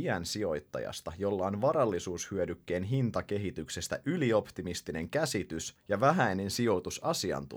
piensijoittajasta, jolla on varallisuushyödykkeen hintakehityksestä ylioptimistinen käsitys ja vähäinen sijoitusasiantuntemus.